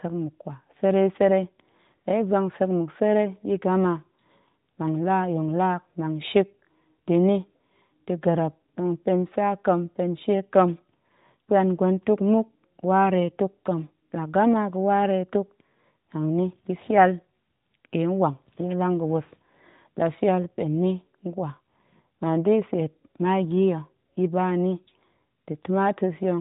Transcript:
sek muk nkwa serei serei, la ya̱ vuang sek muk serei ya̱ gama, mang laa yong laa mang shik da̱ nni da̱ gerrep, pen tsa ƙem pen shie ƙem, puan gwen tuk muk, ware tuk ƙem, la gama ga̱ ware tuk mang ni ya̱ fual, ɗie nwang ya̱ lang gəwus, muan da̱ ya̱ tseet magi ya̱, ya̱ ba nni nda̱ tumatus ya̱